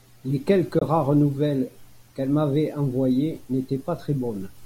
Les quelques rares nouvelles qu’elle m’avait envoyées n’étaient pas très bonnes.